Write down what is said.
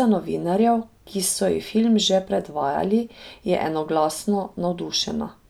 novinarjev, ki so ji film že predvajali, je enoglasno navdušena.